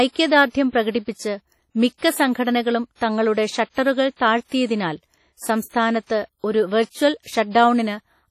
ഐക്യദാർഢ്യം പ്രകടിപ്പിച്ച് മിക്ക സംഘടനകളും തങ്ങളുടെ ഷട്ടറുകൾ താഴ്ത്തിയതിനാൽ സംസ്ഥാനത്ത് ഒരു വെർച്വൽ ഷട്ട്ഡൗണിന്